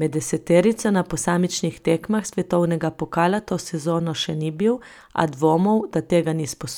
Med deseterico na posamičnih tekmah svetovnega pokala to sezono še ni bil, a dvomov, da tega ni